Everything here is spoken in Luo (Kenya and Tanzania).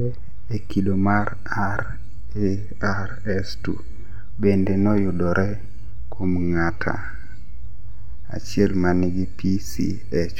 e kido mar RARS2 bende noyudore kuom ng'ata achiel manigi PCH1